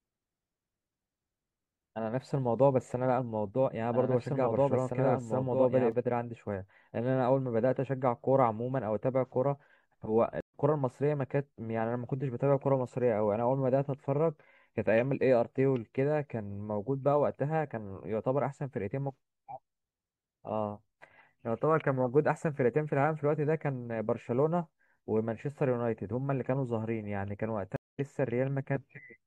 انا نفس الموضوع بس انا لا الموضوع يعني انا برضه بشجع برشلونه كده بس انا الموضوع بدا بدري عندي شويه لان انا اول ما بدات اشجع كوره عموما او اتابع كوره هو الكوره المصريه ما كانت يعني انا ما كنتش بتابع كوره مصريه قوي انا اول ما بدات اتفرج كانت ايام الاي ار تي وكده كان موجود بقى وقتها كان يعتبر احسن فرقتين ممكن- اه يعتبر كان موجود احسن فرقتين في العالم في الوقت ده كان برشلونة ومانشستر يونايتد هما اللي كانوا ظاهرين يعني كان وقتها لسه الريال ما كانش